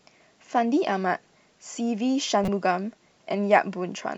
Fandi Ahmad Se Ve Shanmugam and Yap Boon Chuan